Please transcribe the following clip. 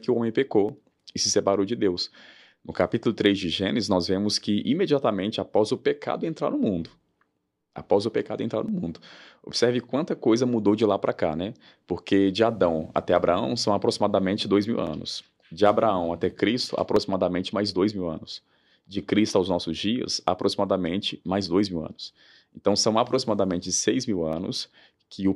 que o homem pecou e se separou de Deus. No capítulo 3 de Gênesis, nós vemos que imediatamente após o pecado entrar no mundo, após o pecado entrar no mundo. Observe quanta coisa mudou de lá para cá, né? Porque de Adão até Abraão são aproximadamente dois mil anos. De Abraão até Cristo, aproximadamente mais dois mil anos. De Cristo aos nossos dias, aproximadamente mais dois mil anos. Então são aproximadamente seis mil anos que o